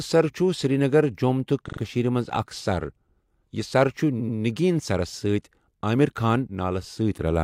سَر چھُ سِریٖنَگَر، جۆم تہٕ کٔشیٖر مَنٛز اَكھ سَر یہِ سَر چھُ نِگیٖن سَرَس سٟتؠ آمِر خان نالہٕ سٟتؠ رَلان۔